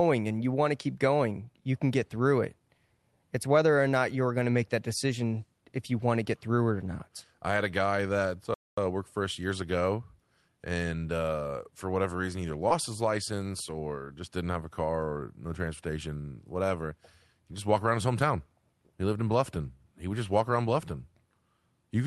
going and you want to keep going you can get through it it's whether or not you're going to make that decision if you want to get through it or not. I had a guy that uh, worked for us years ago, and uh, for whatever reason, either lost his license or just didn't have a car or no transportation, whatever. He just walk around his hometown. He lived in Bluffton. He would just walk around Bluffton. You